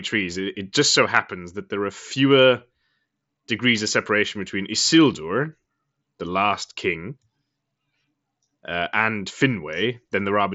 trees, it, it just so happens that there are fewer degrees of separation between Isildur, the last king, uh, and Finwë than there are